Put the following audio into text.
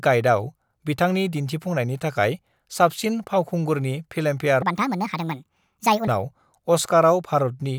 गाइडआव बिथांनि दिन्थिफुंनायनि थाखाय साबसिन फावखुंगुरनि फिल्मफेयार बान्था मोन्नो हादोंमोन, जाय उनाव अस्कारआव भारतनि